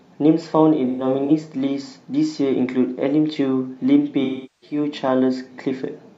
Names found in The nominees list This Year include Elim Chew Lim Pin Hugh Charles Clifford